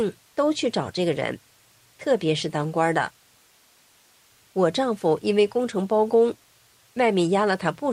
都去找这个人，特别是当官的。我丈夫因为工程包工，外面压了他不